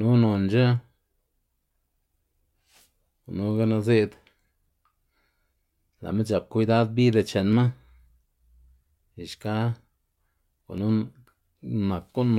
nonc̲h̲a gunugana zi'd lë'ma c̲h̲ap kwidad bida chenma y xka gunu nak gu'n